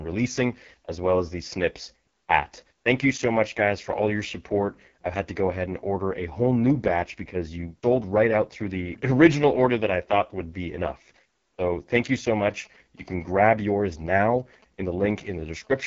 releasing, as well as the Snips hat. Thank you so much, guys, for all your support. I've had to go ahead and order a whole new batch because you sold right out through the original order that I thought would be enough. So thank you so much. You can grab yours now in the link in the description.